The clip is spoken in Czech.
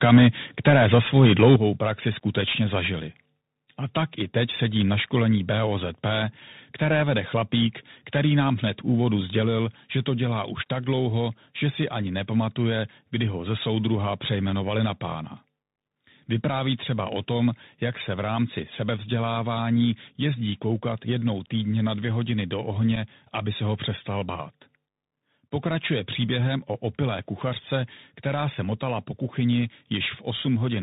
které za svoji dlouhou praxi skutečně zažili. A tak i teď sedím na školení BOZP, které vede chlapík, který nám hned úvodu sdělil, že to dělá už tak dlouho, že si ani nepamatuje, kdy ho ze soudruha přejmenovali na pána. Vypráví třeba o tom, jak se v rámci sebevzdělávání jezdí koukat jednou týdně na dvě hodiny do ohně, aby se ho přestal bát. Pokračuje příběhem o opilé kuchařce, která se motala po kuchyni již v 8 hodin